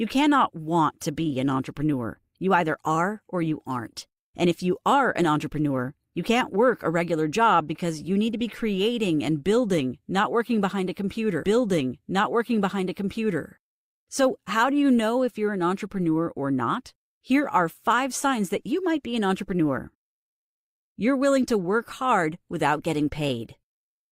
You cannot want to be an entrepreneur. You either are or you aren't. And if you are an entrepreneur, you can't work a regular job because you need to be creating and building, not working behind a computer. So, how do you know if you're an entrepreneur or not? Here are five signs that you might be an entrepreneur. You're willing to work hard without getting paid.